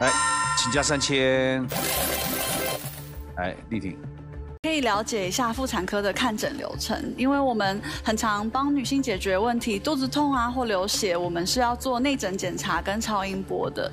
来。假三千，来，丽婷。可以了解一下妇产科的看诊流程，因为我们很常帮女性解决问题，肚子痛啊或流血，我们是要做内诊检查跟超音波的，